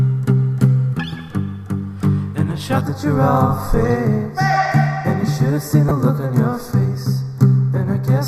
And I shot that you're all fake And you should have seen the look on your face And I guess